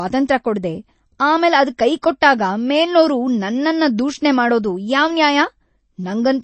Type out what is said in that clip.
ಸ್ವಾತಂತ್ರ್ಯ ಕೊಡ್ದೆ, ಆಮೇಲ್‌ ಅದ್‌ ಕೈಕೊಟ್ಟಾಗ ಮೇಲ್ನೋರು ನನ್ನನ್‌ ದೂಷಣೆ ಮಾಡೋದು ಯಾವ್‌ ನ್ಯಾಯ! ನಂಗಂತೂ